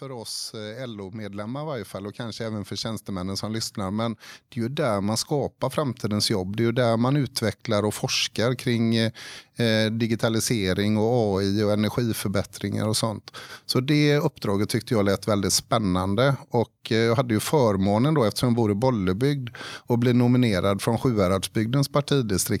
för oss eh, LO-medlemmar i varje fall och kanske även för tjänstemännen som lyssnar. Men det är ju där man skapar framtidens jobb, det är ju där man utvecklar och forskar kring eh, Eh, digitalisering och AI och energiförbättringar och sånt. Så det uppdraget tyckte jag lät väldigt spännande och eh, jag hade ju förmånen då eftersom jag bor i Bollebygd och bli nominerad från Sjuhäradsbygdens partidistrikt